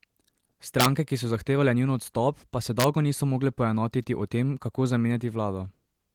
Stranke, ki so zahtevale njun odstop, pa se dolgo niso mogle poenotiti o tem, kako zamenjati vlado.